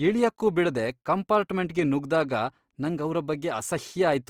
ಇಳಿಯಕ್ಕೂ ಬಿಡದೆ ಕಂಪಾರ್ಟ್ಮೆಂಟ್ಗೆ ನುಗ್ದಾಗ ನಂಗ್ ಅವ್ರ ಬಗ್ಗೆ ಅಸಹ್ಯ ಆಯ್ತು.